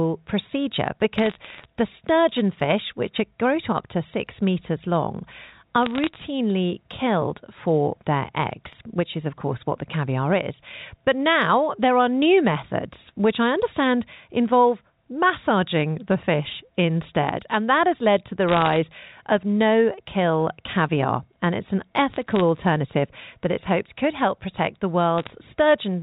procedure because the sturgeon fish, which grow to up to six meters long, are routinely killed for their eggs, which is, of course, what the caviar is. But now there are new methods, which I understand involve massaging the fish instead. And that has led to the rise of no kill caviar. And it's an ethical alternative that it's hoped could help protect the world's sturgeon